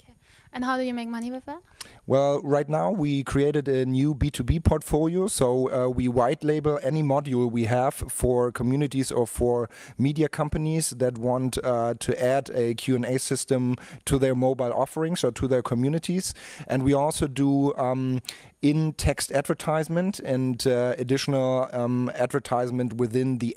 And how do you make money with that? Well, right now we created a new B2B portfolio. So uh, we white label any module we have for communities or for media companies that want uh, to add a Q&A system to their mobile offerings or to their communities. And we also do um, in-text advertisement and uh, additional um, advertisement within the